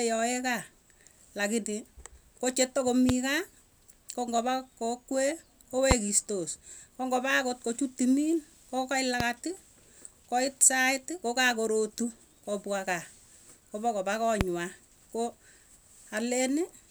Lakini kochetakomii kaa koo ngopa kokwee kowegitos. Koo ngapaa ako kochut timin koikait lagatii koit saitii kokakorotuu kopwa kaa kopakopa kotngwai. Ko alenii